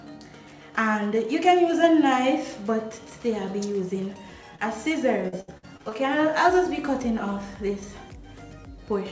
and you can use a knife but today I'll be using a scissors okay I'll, I'll just be cutting off this portion